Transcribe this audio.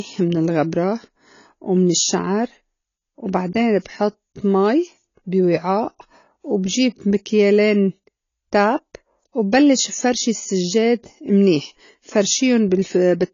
من الغبرة ومن الشّعر وبعدين بحُط مي بي وِعاء بجيب مكيالين تاب وبلّش بفرشي السجّاد منيح بفرشيُن بالف بالتّاب